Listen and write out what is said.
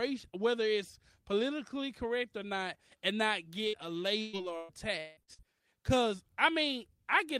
race, whether it's politically correct or not, and not get a label or attacked. Cause I mean, I get